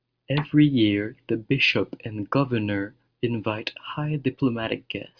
Every year the bishop and gouverneur invite high diplomatic